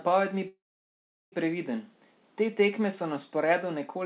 napovedmi previden: "Te tekme so na sporedu